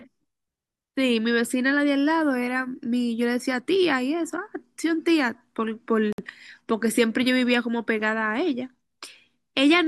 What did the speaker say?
Sí, mi vecina la de al lado era mi, yo le decía tía y eso, ah, sí, un tía, por, por- porque siempre yo vivía como pegada a ella. Ella